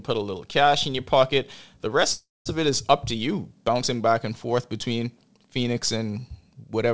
put a little cash in your pocket. The rest of it is up to you, bouncing back and forth between Phoenix and whatever